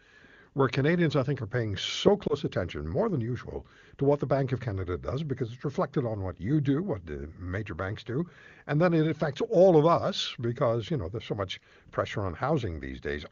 where Canadians, I think, are paying so close attention, more than usual, to what the Bank of Canada does because it's reflected on what you do, what the major banks do, and then it affects all of us because, you know, there's so much pressure on housing these days.